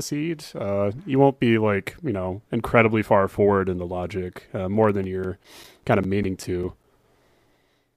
seed, uh, you won't be like you know incredibly far forward in the logic uh, more than you're kind of meaning to.